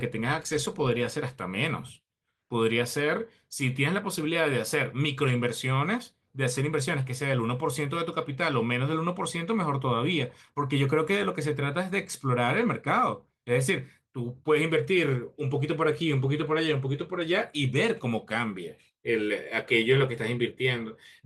que tengas acceso, podría ser hasta menos. Podría ser, si tienes la posibilidad de hacer microinversiones, de hacer inversiones que sea del uno por ciento de tu capital o menos del uno por ciento, mejor todavía. Porque yo creo que de lo que se trata es de explorar el mercado. Es decir, tú puedes invertir un poquito por aquí, un poquito por allá, un poquito por allá y ver cómo cambia el, aquello en lo que estás invirtiendo.